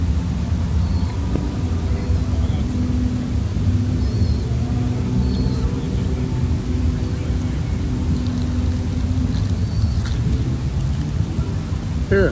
Here.